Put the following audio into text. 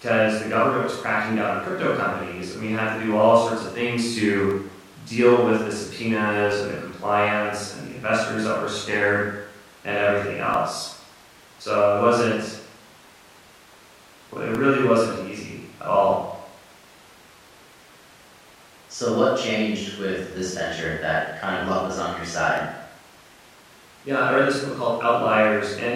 because the government was cracking down on crypto companies. And we had to do all sorts of things to deal with the subpoenas and the compliance and the investors that were scared and everything else. So it wasn't, it really wasn't easy at all. So, what changed with this venture that kind of luck was on your side? Yeah, I read this book called Outliers. And